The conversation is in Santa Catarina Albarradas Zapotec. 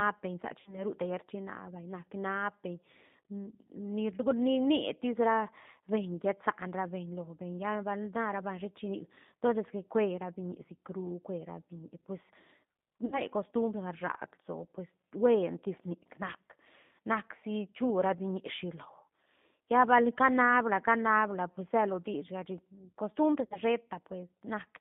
inapeñ sa ru llal te rchïna vay nac inapeñ ni ni tis ra beñ llet saán ra beñ lo beñ lla bal nara banga shet shinicdi todes que cue ra biñi sicru cuera biñi pues na re costumbra rsag lsoa pues buentis nic nac nac si chura biñi shilo lla bal canabla- canabla pues se lo dich ga chic costumbra sheta pues nac